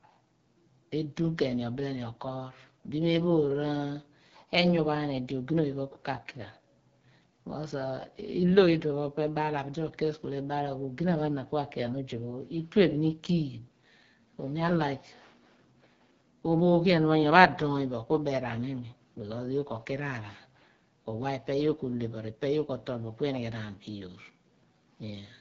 edigh ken ni ko bilo ni okoorh bin mi phoor enyuph aani di ogina oye ka ki because i/lo eduon pho po ebaal abidi ro ki askul, ebaal ro ki askul ogina pho ana ku ra ki ozo pho i/tue bin ikiil ku mi alike ophoryhian nyopo adoony bo, ku ubeeraan iimi because yoor koki raaghana. Owa ife yoor ko obile bo, ipe yoor ko tol bo ku unighenaan bo iyoor bin